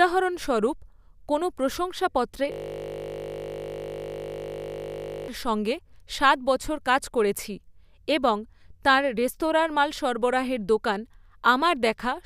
উদাহরণস্বরূপ, কোনো প্রশংসাপত্রে এর সঙ্গে সাত বছর কাজ করেছি এবং তাঁর রেস্তোরাঁর মাল সরবরাহের দোকান আমার দেখা